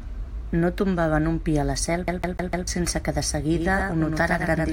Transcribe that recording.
No tombaven un pi a la selva sense que de seguida ho notara a gran distància,